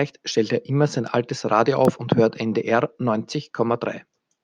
stellt er immer sein altes Radio auf und hört NDR neunzig Komma drei.